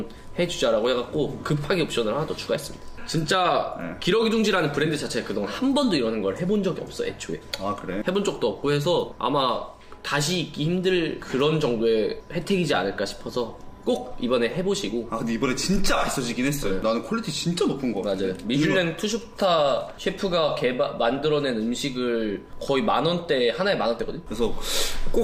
해주자라고 해갖고 급하게 옵션을 하나 더 추가했습니다 진짜 네. 기러기둥지라는 브랜드 자체가 그동안 한 번도 이러는 걸 해본 적이 없어 애초에 아 그래? 해본 적도 없고 해서 아마 다시 있기 힘들 그런 정도의 혜택이지 않을까 싶어서 꼭 이번에 해보시고 아 근데 이번에 진짜 맛있어지긴 했어요 네. 나는 퀄리티 진짜 높은 거 맞아요 미슐랭 이거... 투슈타 셰프가 개발 만들어낸 음식을 거의 만원대 하나에 만원대거든 그래서 꼭